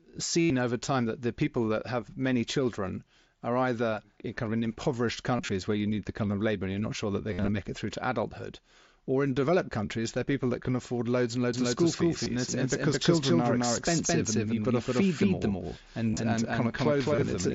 seen over time that the people that have many children are either in kind of in impoverished countries where you need the kind of labor and you're not sure that they're going to make it through to adulthood, or in developed countries, they're people that can afford loads and loads of school fees. And it's and because children are expensive and you've got to feed them all and, and kind of clothe them. And it's